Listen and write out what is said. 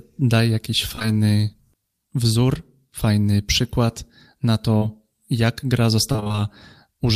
daj jakiś fajny wzór, fajny przykład na to, jak gra została